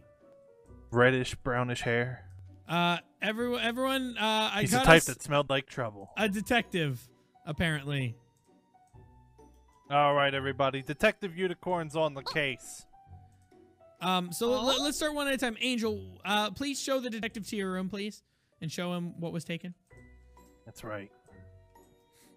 Reddish, brownish hair. Uh, everyone, everyone, uh, I He's got the type that smelled like trouble. A detective, apparently. All right, everybody. Detective Unicorn's on the case. Um, so oh. let, us start one at a time. Angel, uh, please show the detective to your room, please, and show him what was taken. That's right.